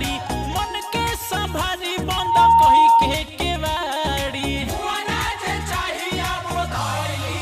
मन के संभारी बंद कही के केवाड़ी